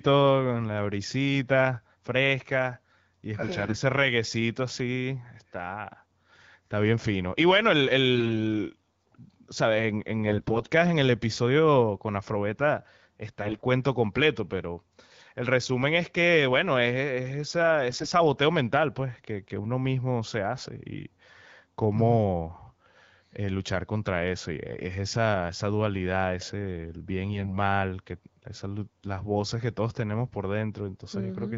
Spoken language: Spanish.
con la brisita fresca y escuchar ese reguecito así, está, está bien fino. Y bueno, el sabes, en, el podcast, en el episodio con Afrobeta, está el cuento completo, pero el resumen es que, bueno, es, ese saboteo mental, pues, que, uno mismo se hace y cómo eh, luchar contra eso. Y es esa, dualidad, ese el bien y el mal, que las voces que todos tenemos por dentro. Entonces, yo creo que